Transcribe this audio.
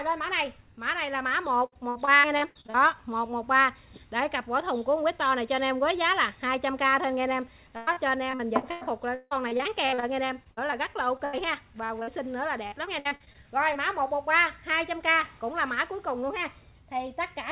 lên mã này mã này là mã 113 anh em đó 113 để cặp vỏ thùng của con to này cho anh em với giá là 200k thôi nghe anh em đó cho anh em mình về khắc phục lại cái con này dán keo lại nghe anh em nữa là rất là ok ha và vệ sinh nữa là đẹp lắm nghe anh em rồi mã 113 200k cũng là mã cuối cùng luôn ha thì tất cả